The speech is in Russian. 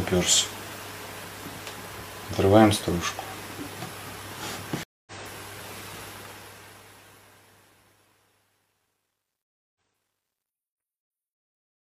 уперся. Отрываем стружку.